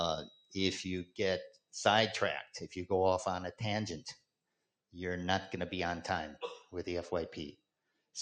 Uh, if you get sidetracked, if you go off on a tangent, you're not going to be on time with the FYP.